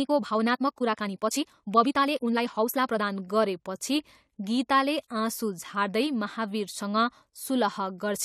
भावनात्मक कुराकानीपछि बबिताले उनलाई हौसला प्रदान गरेपछि गीताले आँसु झार्दै महावीरसँग सुलह